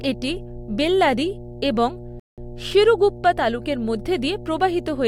এটি বেল্লারি এবং সিরুগুপ্পা তালুকের মধ্য দিয়ে প্রবাহিত